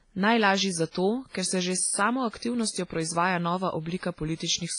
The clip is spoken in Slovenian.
Najlažji zato, ker se že s samo aktivnostjo proizvaja nova oblika političnih